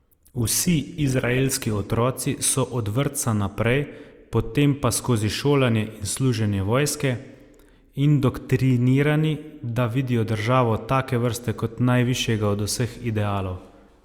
Vsi izraelski otroci so od vrtca naprej, potem pa skozi šolanje in služenje vojske, indoktrinirani, da vidijo državo take vrste kot najvišjega od vseh idealov.